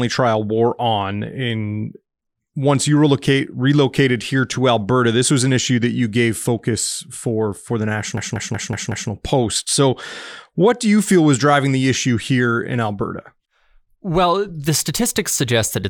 trial wore on in once you relocate relocated here to Alberta, this was an issue that you gave focus for for the National Post. So, what do you feel was driving the issue here in Alberta? Well, the statistics suggest that